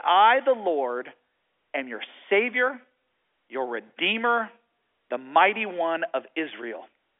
I, the Lord, am your Savior, your Redeemer, the mighty one of Israel.